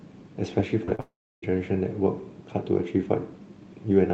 especially for the generation that worked hard to achieve what you and